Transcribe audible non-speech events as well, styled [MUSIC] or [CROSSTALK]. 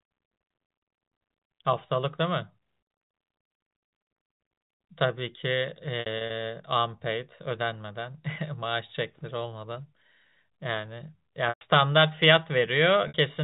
haftalık değil mi? Tabii ki eee unpaid, ödenmeden, [LAUGHS] maaş çekleri olmadan. Yani ya standart fiyat veriyor, kesinlikle